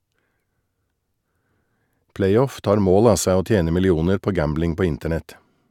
Playoff tar mål av seg å tjene millioner på gambling på internett.